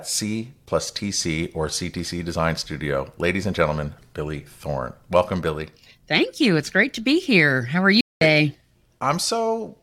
C plus TC or CTC Design Studio. Ladies and gentlemen, Billie Thorne. Welcome, Billie. Thank you. It's great to be here. How are you today? I'm so